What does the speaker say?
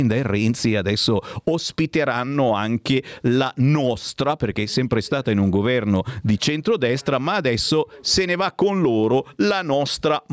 e Renzi adesso ospiteranno anche la nostra, perché è sempre stata in un governo di centrodestra, ma adesso se ne va con loro la nostra